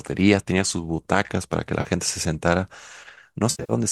porterías, tenía sus butacas para que la gente se sentara, no sé de dónde